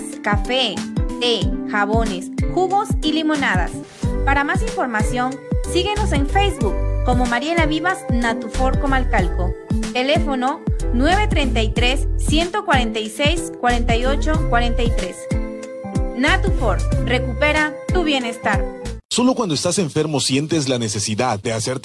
café, té, jabones, jugos y limonadas. Para más información, síguenos en Facebook como Mariela Vivas Natufor Comalcalco. Teléfono 933 146 48 Natufor, recupera tu bienestar. ¿Solo cuando estás enfermo sientes la necesidad de hacerte